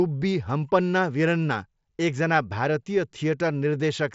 गुब्बी हम्पन्ना वीरन्ना एकजना भारतीय थिएटर निर्देशक